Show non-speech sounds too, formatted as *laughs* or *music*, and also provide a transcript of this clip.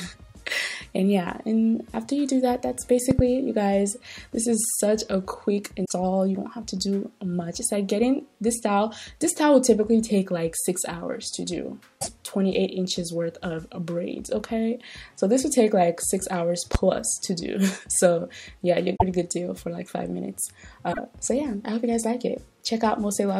and yeah and after you do that that's basically it you guys this is such a quick install you don't have to do much it's like getting this style this style will typically take like six hours to do is 28 inches worth of braids okay so this would take like six hours plus to do *laughs* so yeah you're pretty good deal for like five minutes uh, so yeah i hope you guys like it check out Mosé Luxe